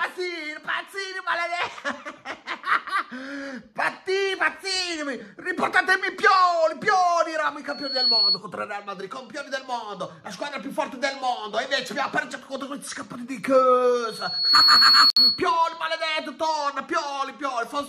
Pazzini, Pazzini maledetto. Pazzini, Pazzini, riportatemi Pioli, Pioli siamo i campioni del mondo contro il Real Madrid, campioni del mondo, la squadra più forte del mondo, e invece abbiamo pareggiato contro questi scappati di Chiesa. Pioli maledetto, torna, Pioli, Pioli,